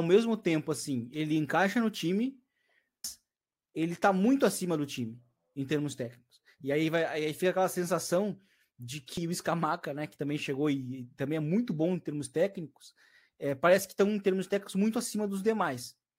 mesmo tempo assim, ele encaixa no time, mas ele tá muito acima do time em termos técnicos. E aí, vai, aí fica aquela sensação de que e o Escamaca, né, que também chegou e, e, também é muito bom em termos técnicos, é, parece que estão em termos técnicos muito acima dos demais.